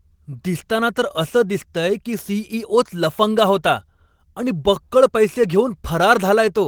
दिसताना तर असं दिसतंय की सी.ई.ओ.च लफंगा होता आणि बक्कळ पैसे घेऊन फरार झालाय तो.